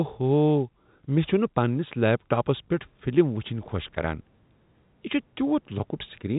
اوہو۔ مےٚ چھٗنہٕ پننس لیپ ٹاپس پیٹھ فلم وٗچھنہِ خوش كران ۔ یہ چھےٚ تیوت لۄکٹ سکرین۔